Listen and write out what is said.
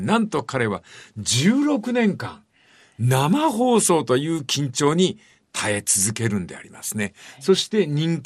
なんと彼は16年間、生放送という緊張に耐え続けるんでありますね。そして人